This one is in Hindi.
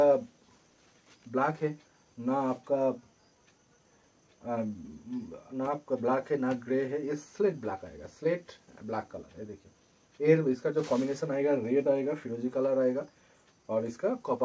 ब्लैक है ना आपका ना आपका ब्लैक है ना ग्रे है ये स्लेट ब्लैक आएगा स्लेट ब्लैक कलर है देखिए ये इसका जो कॉम्बिनेशन आएगा रेड आएगा फिरोजी कलर आएगा और इसका कॉपर